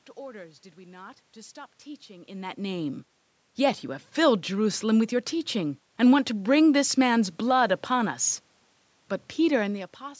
orders, did we not, to stop teaching in that name? Yet you have filled Jerusalem with your teaching and want to bring this man's blood upon us. But Peter and the apostles